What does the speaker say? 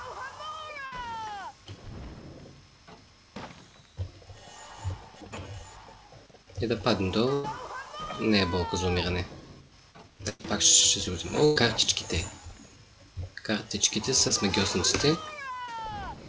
И да падне долу. Не е болко за умиране. Дали пак ще се взема? О, картичките! картичките с магиосниците.